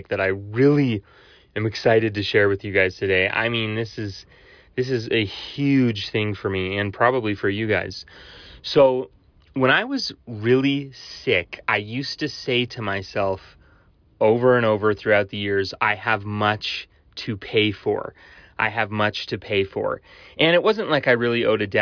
that I really am excited to share with you guys today. I mean, this is this is a huge thing for me and probably for you guys. So when I was really sick, I used to say to myself over and over throughout the years, I have much to pay for. I have much to pay for. And it wasn't like I really owed a debt,